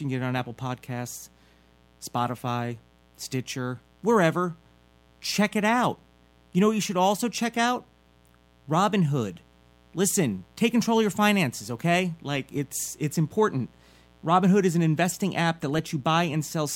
You can get it on Apple Podcasts, Spotify, Stitcher, wherever. Check it out. You know what you should also check out? Robinhood listen, take control of your finances, okay? Like it's it's important. Robinhood is an investing app that lets you buy and sell